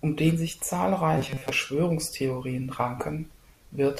um den sich zahlreiche Verschwörungstheorien ranken, wird